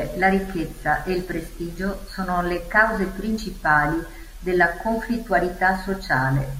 la ricchezza e il prestigio sono le cause principali della conflittualità sociale.